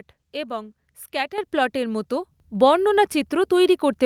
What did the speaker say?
এবং স্ক্যাটার প্লটের মতো বর্ণনাচিত্র তৈরি করতে